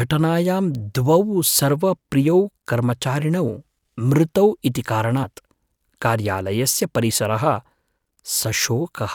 दुर्घटनायां द्वौ सर्वप्रियौ कर्मचारिणौ मृतौ इति कारणात् कार्यालयस्य परिसरः सशोकः